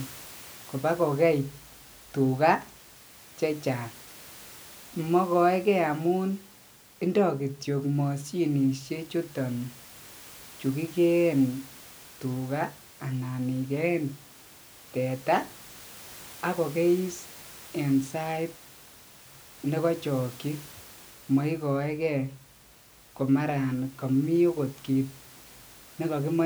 kobakokei tukaa chechang, mokoekee amun indo kitiok mosinisie chuton chukikeen tukaa anan ikeen tetan ak kokeis en sait nekochokyi, moikoekee k o maran komii okot kiit nekokimoche